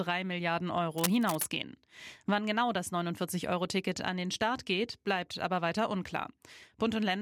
3 Milliarden Euro hinausgehen. Wann genau das 49-Euro-Ticket an den Start geht, bleibt aber weiter unklar. Bund und Länder